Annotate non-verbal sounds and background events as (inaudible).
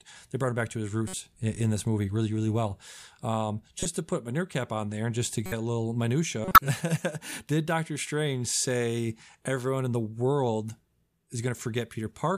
They brought him back to his roots in, in this movie, really, really well. Um, just to put my new cap on there, and just to get a little minutia, (laughs) did Doctor Strange say everyone in the world is going to forget Peter Parker.